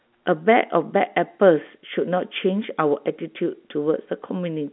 A bag of bad apples should not change our attitude towards the community